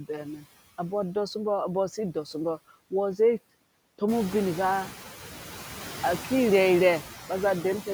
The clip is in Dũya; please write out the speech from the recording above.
adeyiwa umɛn abɔɔ dɔsumbɔ abɔɔ si idɔsumbɔ uwɔɔ zi itomu ubingha ki irhɛrhɛ ba aza. aden cɛ